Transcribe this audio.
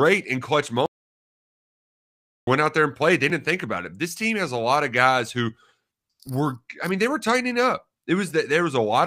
great in clutch moments went out there and played. They didn't think about it. This team has a lot of guys who were, I mean, they were tightening up. It was that there was a lot